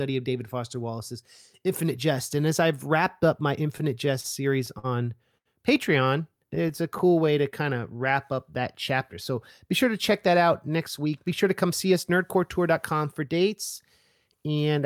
study of David Foster Wallace's Infinite Jest. And as I've wrapped up my Infinite Jest series on Patreon, it's a cool way to kind of wrap up that chapter. So be sure to check that out next week. Be sure to come see us nerdcoretour.com for dates. And